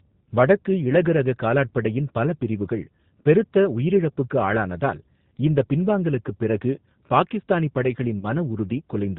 வடக்கு இளகுரக காலாட்படையின் பல பிரிவுகள் பெருத்த உயிரிழப்புக்கு ஆளானதால், இந்த பின்வாங்கலுக்குப் பிறகு பாகிஸ்தானி படைகளின் மனஉறுதி குலைந்தது.